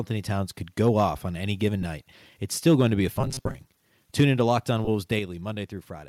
Towns could go off on any given night, it's still going to be a fun spring. Tune into Locked On Wolves daily, Monday through Friday.